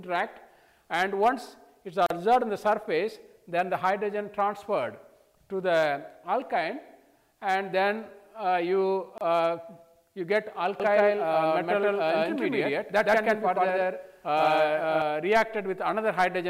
interact and once it is adsorbed on the surface then the hydrogen transferred to the alkyne and then uh, you uh, you get alkyl uh, metal uh, intermediate that can be further uh, reacted with another hydrogen